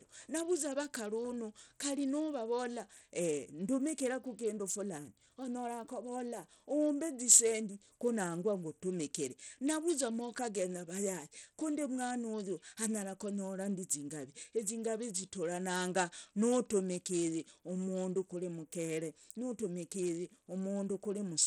navura kari vakarunu kari navavola eeh ndumimiraku kindu fulani onyora akovala ombe zisendi kunangwa kutumkiri navuguza mukagenya vayai kundi umwanuyu anyara kunyorandi zingari zituranaga natumikiyi umundu kuri mkere nutumikryi umundu